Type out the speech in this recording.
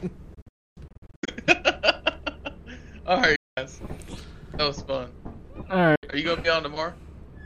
All right, guys. That was fun. All right. Are you gonna be on tomorrow?